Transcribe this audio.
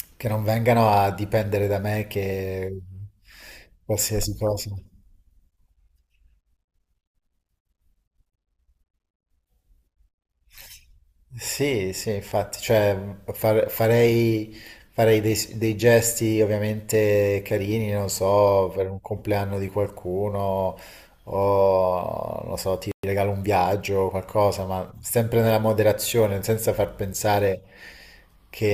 che non vengano a dipendere da me che qualsiasi cosa. Sì, sì, infatti, cioè far- farei, farei dei, dei gesti ovviamente carini, non so, per un compleanno di qualcuno o, non so, ti regalo un viaggio o qualcosa, ma sempre nella moderazione, senza far pensare